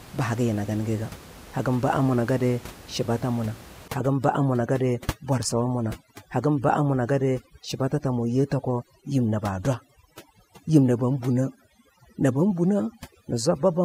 bii hagi yina giniga hagin baa muna gadi shibata muna hagan baa muna gadi shibatatamo ge tako yib nabo dwo yib nabam buneh nabam bune zwabbabamo